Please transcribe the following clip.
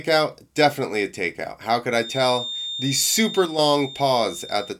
takeout? Definitely a takeout. How could I tell? The super long pause at the